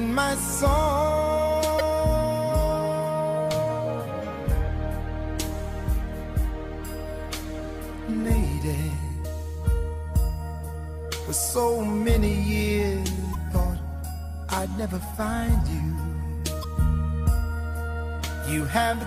in my song? so many years thought I'd never find you You have